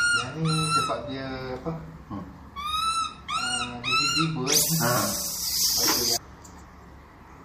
Yang ni sebab dia apa? Hmm. Uh, dia tiba. Ah, yang